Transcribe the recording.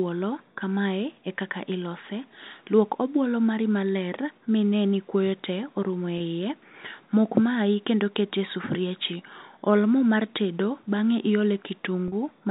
obuolo, kamae e kaka ilose. Luok obuolo mari maler mine ni kuoyo te orumo e iye. Mok mayi kendo ketie sufriachi. Ol moo mar tedo bang'e iole kitungu